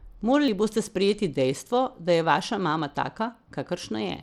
Morali boste sprejeti dejstvo, da je vaša mama taka, kakršna je.